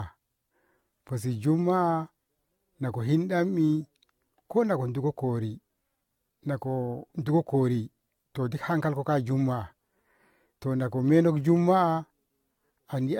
kitiz zummu'a nako hinɗanni kona ko nduko kori goko hankalko ka zummu'a tona komennonkiz zummu'a handi